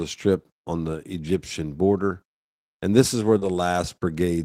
Strip on the Egyptian border. And this is where the last brigades